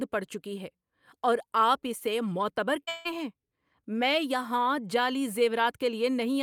پڑ چکی ہے اور آپ اسے معتبر کہتے ہیں؟ میں یہاں جعلی زیورات کے لیے نہیں